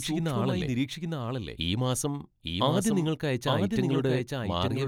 സൂക്ഷ്മമായി നിരീക്ഷിക്കുന്ന ആളല്ലേ? ഈ മാസം ആദ്യം നിങ്ങൾക്ക് അയച്ച ഐറ്റങ്ങളുടടെ